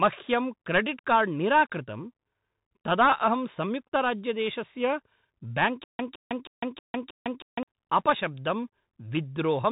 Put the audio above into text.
मह्यं क्रेडिट्कार्ड् निराकृतं तदा अहं संयुक्तराज्यदेशस्य अपशब्दं, विद्रोहं